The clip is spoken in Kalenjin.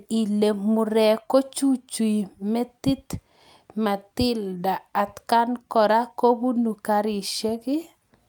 ilee murek kochuchui metit Matilda atkan koraa kobunee karisiek iih?